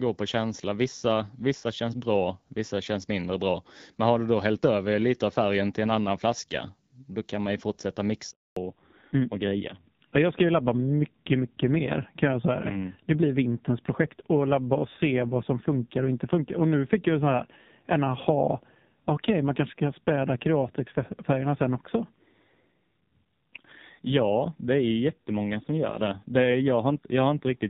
gå på känsla. Vissa, vissa känns bra, vissa känns mindre bra. Men har du då hällt över lite av färgen till en annan flaska, då kan man ju fortsätta mixa och, mm. och greja. Jag ska ju labba mycket, mycket mer kan jag säga det. Mm. Det blir vinterns projekt och labba och se vad som funkar och inte funkar. Och nu fick jag så här en aha, okej, okay, man kanske kan späda Creatics-färgerna sen också. Ja, det är ju jättemånga som gör det. det jag, har inte, jag har inte riktigt